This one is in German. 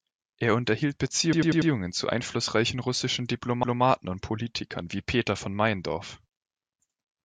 Er unterhielt Beziehungen zu einflussreichen russischen Diplomaten und Politikern wie Peter von Meyendorff.